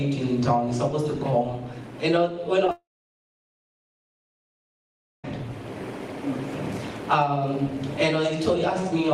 you doing in town? You're supposed to go home. And I, when I Um, and I told, he asked me,